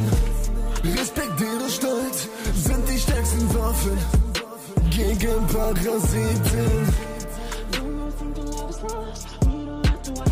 Respektiere Stolz, sind die stärksten Waffen gegen Parasiten.